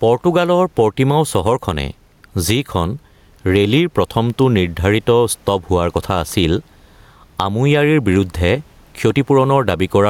পৰ্তুগালৰ Portimao চহৰখনে, যিখন ৰেলীৰ প্ৰথমটো নিৰ্ধাৰিত ষ্টপ হোৱা কথা আছিল, আমুয়াৰীৰ বিৰুদ্ধে ক্ষতিপূৰণৰ দাবী কৰাৰ